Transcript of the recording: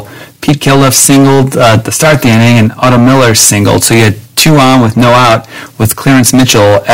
Pete Kilduff singled uh, to start the inning, and Otto Miller singled. So you had two on with no out, with Clarence Mitchell